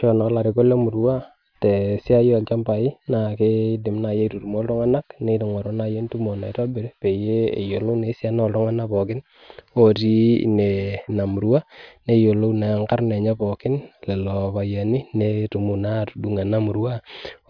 ilarikok le murua tesiai olchambai na keidim naii aitutumo iltunganak peeyie eyioluo naa esiana oltunganak pooki naati inamurua neyiolou inkarn elelo payiani netum naa atudung ena murua